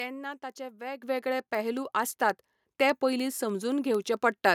तेन्ना ताचे वेगवेगळे पहलू आसतात ते पयलीं समजून घेवचे पडटात.